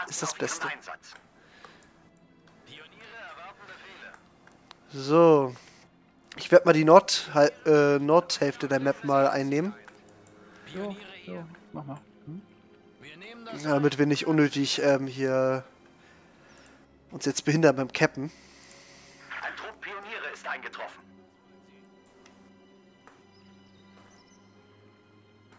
ist das Beste. So. Ich werde mal die Nord, äh, Nordhälfte der Map mal einnehmen. So, so. mach mal. Hm? Damit wir nicht unnötig ähm, hier uns jetzt behindern beim Cappen. Ein Trupp Pioniere ist eingetroffen.